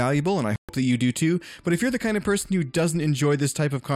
valuable, and I hope that you do too, but if you're the kind of person who doesn't enjoy this type of